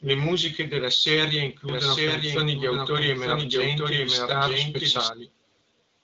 Le musiche della serie includono canzoni di autori emergenti e di star speciali.